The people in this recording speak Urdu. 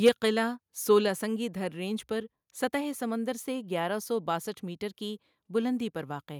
یہ قلعہ سولاسنگی دھر رینج پر سطح سمندر سے گیارہ سو باسٹھ میٹر کی بلندی پر واقع